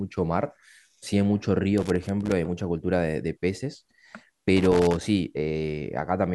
mucho mar, sí hay mucho río, por ejemplo, hay mucha cultura de, de peces, pero sí, eh, acá